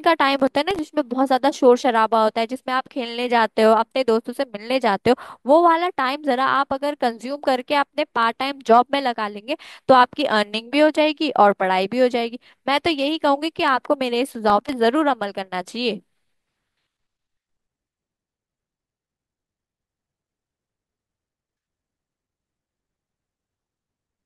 का टाइम होता है ना जिसमें बहुत ज्यादा शोर शराबा होता है जिसमें आप खेलने जाते हो अपने दोस्तों से मिलने जाते हो वो वाला टाइम जरा आप अगर कंज्यूम करके अपने पार्ट टाइम जॉब में लगा लेंगे तो आपकी अर्निंग भी हो जाएगी और पढ़ाई भी हो जाएगी मैं तो यही कहूंगी कि आपको मेरे इस सुझाव पे जरूर अमल करना चाहिए